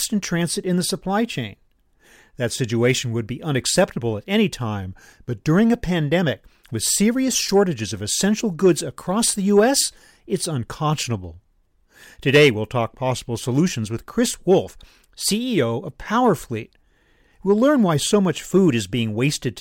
in transit in the supply chain. That situation would be unacceptable at any time, but during a pandemic, with serious shortages of essential goods across the U.S., it's unconscionable. Today, we'll talk possible solutions with Chris Wolfe, CEO of Powerfleet We'll learn why so much food is being wasted